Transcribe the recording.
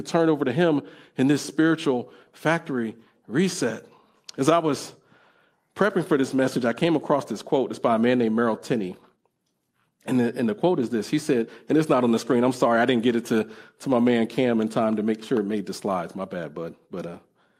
turn over to Him in this spiritual factory reset. As I was prepping for this message, I came across this quote. It's by a man named Merrill Tenney. And the, and the quote is this. He said, and it's not on the screen. I'm sorry. I didn't get it to, to my man Cam in time to make sure it made the slides. My bad, bud. But uh,